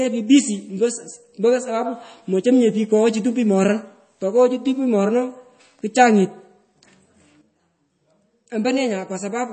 kegh pich busi mpo mpo sapapu mochamnye pich koghochitu pich morun tokoghochitu pich morun ooh kuchangit namseta kugh ompone nya kwa sapapu